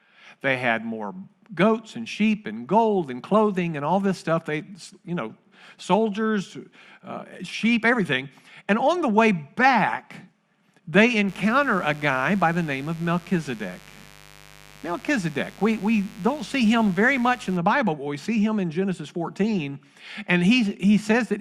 They had more goats and sheep and gold and clothing and all this stuff. They, you know, soldiers, uh, sheep, everything. And on the way back, they encounter a guy by the name of Melchizedek. Melchizedek, we, we don't see him very much in the Bible, but we see him in Genesis 14, and he, he says that